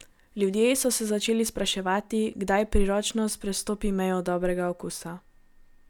Ljudje so se začeli spraševati, kdaj priročnost prestopi mejo dobrega okusa.